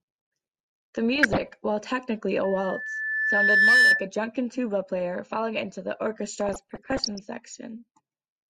The music, while technically a waltz, sounded more like a drunken tuba player falling into the orchestra's percussion section.